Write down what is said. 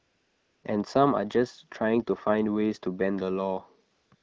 and some are just trying to find ways to bend the law